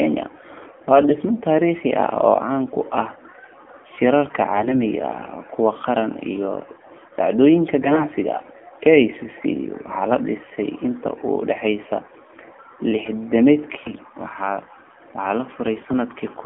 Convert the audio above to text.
Kenya. Waa dhismo taariikhi ah oo caan ku ah shirarka caalamiga ah, kuwa qaran iyo dhacdooyinka ganacsiga. KICC waxaa la dhisay intii u dhaxeysay lixdamaadkii waxaana la furay sanadkii kun